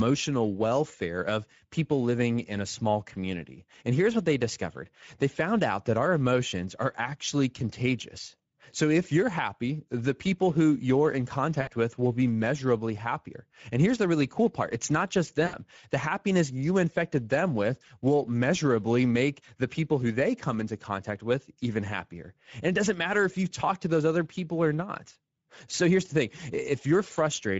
emotional welfare of people living in a small community. And here's what they discovered they found out that our emotions are actually contagious. So if you're happy, the people who you're in contact with will be measurably happier. And here's the really cool part. It's not just them. The happiness you infected them with will measurably make the people who they come into contact with even happier. And it doesn't matter if you've talked to those other people or not. So here's the thing. If you're frustrated,